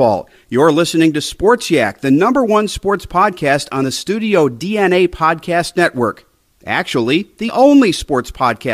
football. You're listening to Sports Yak, the number one sports podcast on the Studio DNA Podcast Network. Actually, the only sports podcast